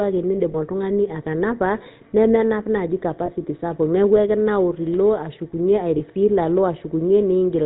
duake nindim atanapa nemenap naaji capacity sapuk neeku ekirau ilo ashukunyie ilo ningil